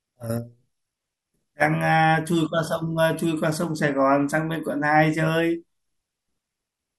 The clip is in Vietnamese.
Ờ, đang à, chui qua sông à, chui qua sông Sài Gòn sang bên quận 2 chơi